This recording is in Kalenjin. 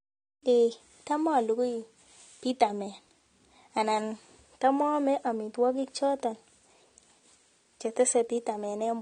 Eii tam alugui pitamin anan tam ayome amitwogik chotok chetese pitamin ak